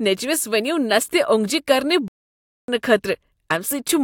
نیٚچوس ؤنو نستہ اونٛگجہ کرنہ کرنہٕ خٲطرٕ۔ امہ سۭتۍ چھ